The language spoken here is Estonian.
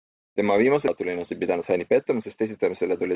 Tema viimasel patulinnas ei pidanud fännid pettuma, sest esitamisele tulid